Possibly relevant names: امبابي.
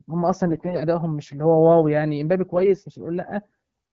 هما اصلا الاثنين ادائهم مش اللي هو واو يعني امبابي كويس مش هنقول لا